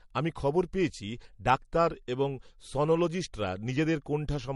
আমি খবর পেয়েছি ডাক্তার এবং সনোলজিস্টরা নিজেদের কোণঠাসা